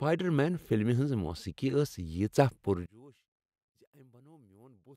spider Man فلمہ ہٕنٛز موسیقی ٲس ییژاہ پُر جوش ز أمۍ بنوو میون بُتھ